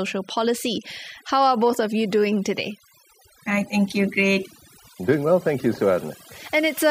Social Policy. How are both of you doing today? Hi, thank you. Great. Doing well, thank you, Suadna. And it's